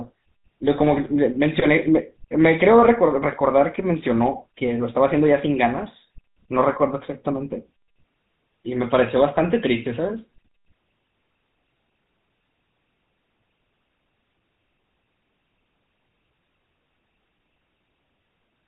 Lo, como que le- mencioné, me, me creo recor- recordar que mencionó que lo estaba haciendo ya sin ganas, no recuerdo exactamente, y me pareció bastante triste, ¿sabes?